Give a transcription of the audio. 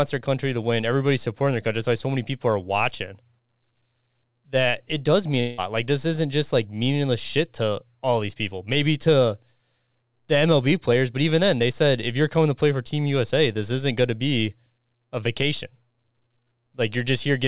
their country to win. Everybody's supporting their country. That's why so many people are watching. That it does mean lot. Like this isn't just like meaningless shit to all these people. Maybe to the MLB players, but even then, they said if you're coming to play for Team USA, this isn't going to be a vacation. Like you're just here